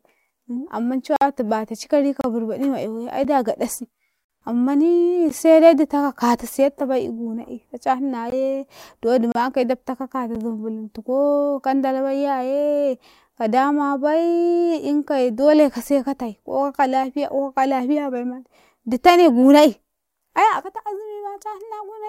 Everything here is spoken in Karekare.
amman ciwa bata ci karyi ka burbaɗi ma 'yawo aida gaɗasi ammani sai dai dito ka kato siyoto bai guno i ca kafa hinayee dowodima ikaye dabta ka kata zumbuluntukoo kandala baiyaye enkaye dolai ko sai ka tai ko kalafiya bain ko kan lafiya dowodima